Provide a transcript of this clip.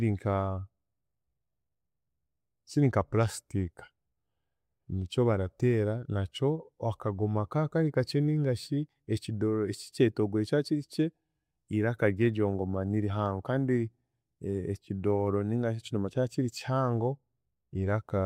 nka kiri nka plastic, nikyo barateera nakyo akagoma ka kari kakye ningashi ekidooro eki kyetoogwire kya kiri kikye, iraka ry'egyo ngoma nirihango kandi ekidooro ningashi ekidomora kya kiri kihango, iraka